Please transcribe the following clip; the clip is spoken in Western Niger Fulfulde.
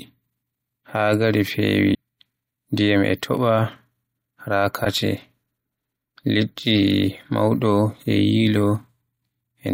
haa gari fewi ndiyam e topa raa matche, liɗɗi Mawɗo e yilo